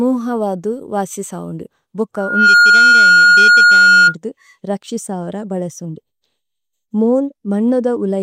സമുഹവദു വസിസൌന്ദു, ബുക ഉന്ദു സുരṅഗനു ബേത പ്രനിരുദു, രക്ṣഇ സവര ബലസുന്ദു। മോല്, മന്നദ ഉലൈ